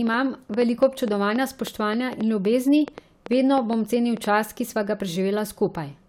imam veliko občudovanja, spoštovanja in ljubezni, vedno bom cenil čas, ki sva ga preživela skupaj.